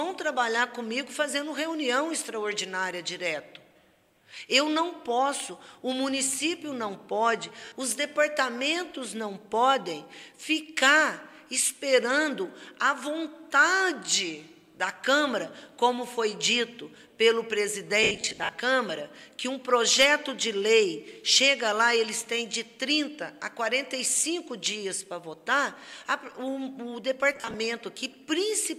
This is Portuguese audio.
vão trabalhar comigo fazendo reunião extraordinária direto. Eu não posso, o município não pode, os departamentos não podem ficar esperando a vontade da Câmara, como foi dito pelo presidente da Câmara, que um projeto de lei chega lá, eles têm de 30 a 45 dias para votar, o, o departamento aqui, principalmente